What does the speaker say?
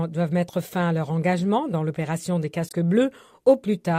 doivent mettre fin à leur engagement dans l'opération des casques bleus au plus tard